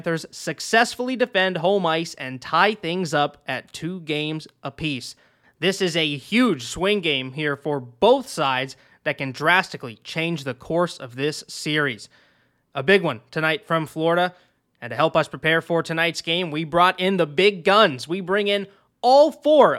successfully defend home ice and tie things up at two games apiece? This is a huge swing game here for both sides that can drastically change the course of this series. A big one tonight from Florida. And to help us prepare for tonight's game, we brought in the big guns. We bring in all four